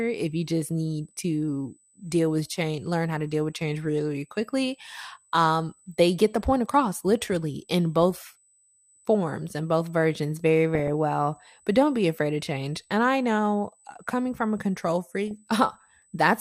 if you just need to deal with change, learn how to deal with change really, quickly. Um, they get the point across literally in both forms and both versions very, very well. But don't be afraid of change. And I know uh, coming from a control freak, uh, that's